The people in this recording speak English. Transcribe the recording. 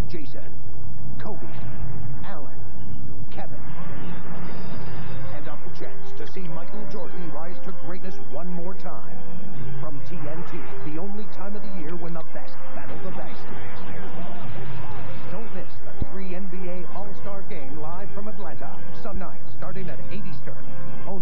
Jason, Kobe, Allen, Kevin. And a chance to see Michael Jordan rise to greatness one more time. From TNT, the only time of the year when the best battle the best. Don't miss the 2003 NBA All-Star Game live from Atlanta, Sunday, 9th, starting at 8 Eastern,